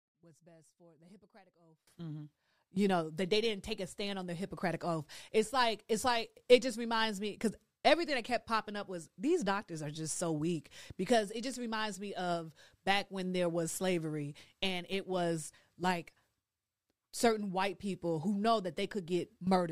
what's best for the Hippocratic oath? Mm-hmm. You know, that they didn't take a stand on the Hippocratic oath. It's like, it's like, it just reminds me because everything that kept popping up was these doctors are just so weak because it just reminds me of back when there was slavery and it was like certain white people who know that they could get murdered,